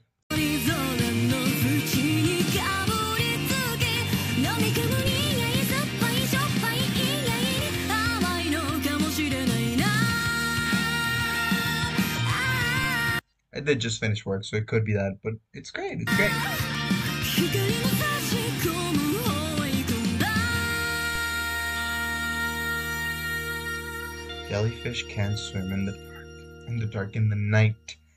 I did just finish work, so it could be that, but it's great. It's great. Jellyfish can swim in the dark. In the dark, in the night. I